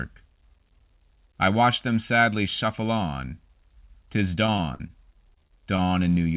work. I watch them sadly shuffle on. 'Tis dawn dawn in New